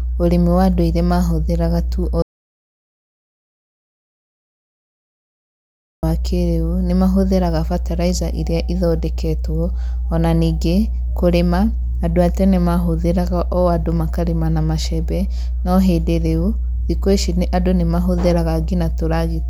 ũrĩmi wa nduire mahũthagĩra tu o wa kĩrĩu nĩ mahũthagĩra bataraica irĩa ithondeketwo. O na ningĩ, kũrĩma andũ a tene mahũthagĩra o andũ makarĩma na macembe no hĩndĩ rĩu, thikũ ici andũ nĩ mahũthagĩra nginya tũragita